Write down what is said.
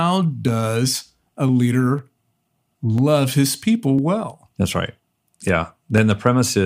does a leader love his people well? That's right. Yeah. Then the premises